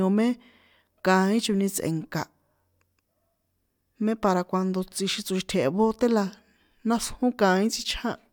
mé kaín choni tsꞌe̱nka̱ mpe para cuando tsixin tsoxitje̱he bote na náxrjón kaín tsíchján.